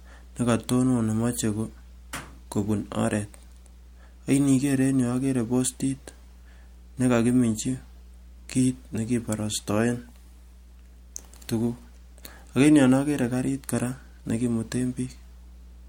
nekatonon nemoche kobuun oreet, akinikeer en yuu okeree postit nekokiminchi kiit nekiborostoen tukuk, ak en yoon okeree kariit kora nekimuten biik,